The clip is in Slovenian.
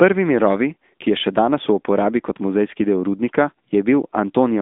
prvimi rovi, ki je še danes v uporabi kot muzejski del rudnika, je bil Antonijev